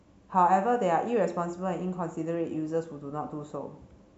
however there are irresponsible and inconsiderate users who do not do so